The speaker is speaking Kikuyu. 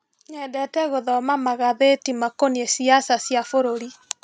Nyendete gũthoma magathĩti makonie ciaca cia bũruri.